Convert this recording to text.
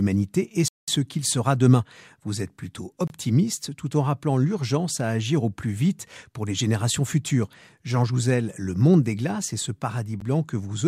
l'humanité et ce qu'il sera demain. Vous êtes plutôt optimiste tout en rappelant l'urgence à agir au plus vite pour les générations futures. Jean Jouzel, Le Monde des Glaces et ce paradis blanc que vous